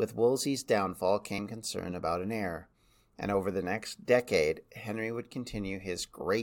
With Wolsey's downfall came concern about an heir, and over the next decade, Henry would continue his great